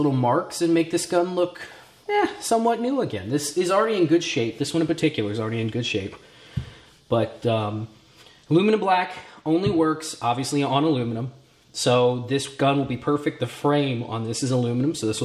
little marks and make this gun look eh, somewhat new again. This is already in good shape. This one in particular is already in good shape. But um, aluminum black only works, obviously, on aluminum. So this gun will be perfect. The frame on this is aluminum, so this will